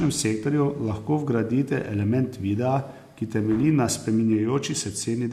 sektorju, lahko vgradite element videa, ki temelji na spreminjajoči se ceni